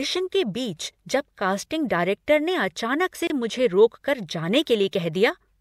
audition के बीच, जब कास्टिंग डायरेक्टर ने अचानक से मुझे रोककर जाने के लिए कह दिया,